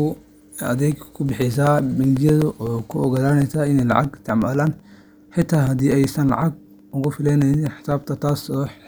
waa adeeg uu bixiyo bangigu oo kuu oggolaanaya inaad lacag isticmaasho xitaa haddii aysan lacag kugu filneyn xisaabtaada, taasoo